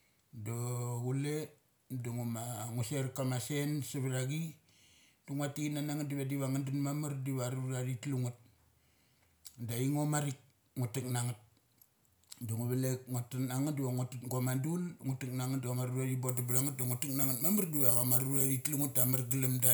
do chule ngu ma ngu ser kama sensa vtah chi dungua tek kana nangeth diva divanga chun mamar diva rura thi tlungeth da aingo marikngutek nangeth dongu valek ngu tek nangeth diva ngu ter gumadul. Ngu tekna ngeth da chama arurathi bondum bthangeth da ngu tek na ngeth mamar diva kama rurathi, tlunget da amar glum da